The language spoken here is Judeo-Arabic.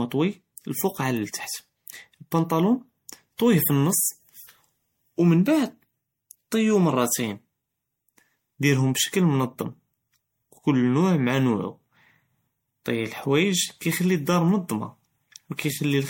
אטְוִי ללפוק עלא לתחת، לבּנטלון טויה פנס، ומנבּעד טיו מַרְתין، דירְהום בּשכּ למנְדַם، כל נוּע מַע נוּעו، טי לחְוָואיג כִּיְחְלִי דָאר מֻנְדְמָה، יִחְלִי